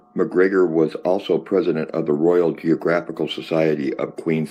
MacGregor was also president of the Royal Geographical Society of Queensland.